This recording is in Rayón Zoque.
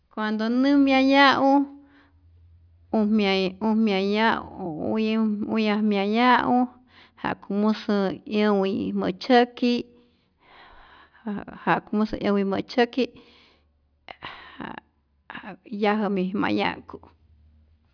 cuando nä myaya'u umyam umyaya'u u uyam myaya'u ja'ku musä 'yäwä mä'tzyäki jä'ä ja'ku musä 'yäwä mä'tzyäki ja ja yajä mij maya'ku'.